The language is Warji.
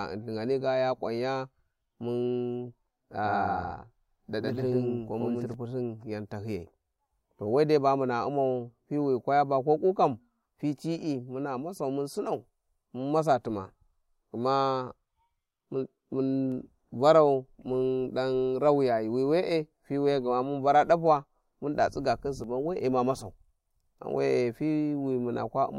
Unithin ghani ga ya kwanya mun-ah dadi thin komun thir pulthin yan tahyiyai to we de ba muna u`mau, fiwighi kwaya ba koku kam ficii muna masau mun sinau mun Masa tama gma mun-mun varau mun dan rawija yuuwi we`e fintya gma mun vara dapuwa mun da tsiga khin Suban we`e ma masau, ghan we`e fiwi muna kwa